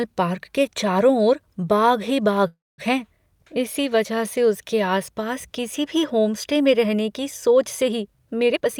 Park के चारों ओर बाघ ही बाघ हैं। इसी वजह से उसके आसपास किसी भी होमस्टे में रहने की सोच के ही मेरे पसीने